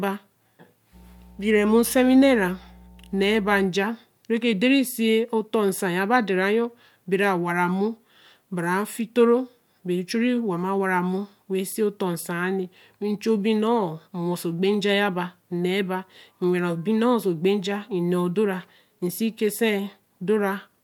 mbire mmu nsɛ nwinɛ rã mnɛɛ ba nja reke derãri derã anyɔ berã wara mmu bara fitoro bere churi wama wara mmu we siotɔɔ nsari nwii chuobinɔɔ nnwɛ so egbe nja yaba mnɛɛba. mnnwɛrã obinɔɔ so gbe nja mnɛɛ odo rã msi ke sɛɛ dorã